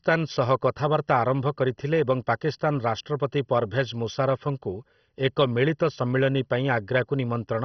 ସହ କଥାବାର୍ତ୍ତା ଆରମ୍ଭ କରିଥିଲେ ଏବଂ ପାକିସ୍ତାନ ରାଷ୍ଟ୍ରପତି ପରଭେଜ୍ ମୁଶାରଫ୍‌ଙ୍କୁ ଏକ ମିଳିତ ସମ୍ମିଳନୀ ପାଇଁ ଆଗ୍ରାକୁ ନିମନ୍ତ୍ରଣ